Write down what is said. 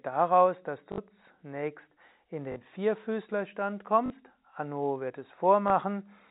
daraus, dass du zunächst in den Vierfüßlerstand kommst. Anno wird es vormachen.